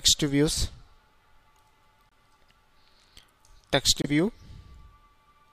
text views text view